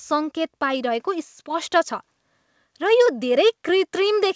सङ्केत पाइरहेको स्पष्ट छ र यो धेरै कृत्रिम